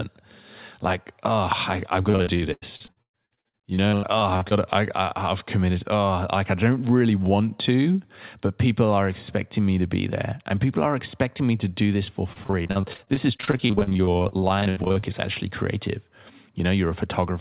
Like, oh, I, I've got to do this. You know, like, oh, I've got to, I, I, I've committed, oh, like I don't really want to, but people are expecting me to be there and people are expecting me to do this for free. Now, this is tricky when your line of work is actually creative you know, you're a photographer,